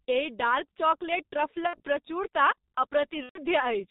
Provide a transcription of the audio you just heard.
एहि dark chocolate ट्रफलक प्रचुरता अप्रतिरोध्य अछि।